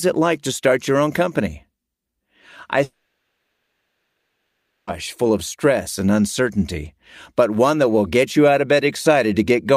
it like to start your own company? I rush full of stress and uncertainty, but one that will get you out of bed excited to get